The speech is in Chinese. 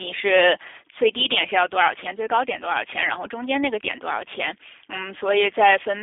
你是最低点是要多少钱，最高点多少钱，然后中间那个点多少钱，嗯，所以在分